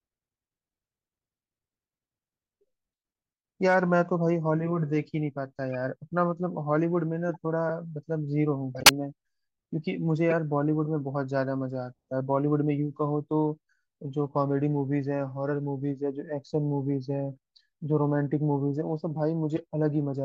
यार मैं तो भाई हॉलीवुड देख ही नहीं पाता यार अपना मतलब हॉलीवुड में ना थोड़ा मतलब जीरो हूँ भाई मैं क्योंकि मुझे यार बॉलीवुड में बहुत ज्यादा मजा आता है बॉलीवुड में यूं कहो तो जो कॉमेडी मूवीज है हॉरर मूवीज है जो एक्शन मूवीज है जो रोमांटिक मूवीज है वो सब भाई मुझे अलग ही मजा